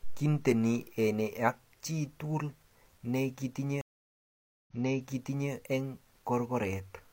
kinteni enee ak chi tukul ne kitinyo eng korkoret